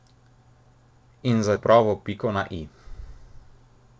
In za pravo piko na i!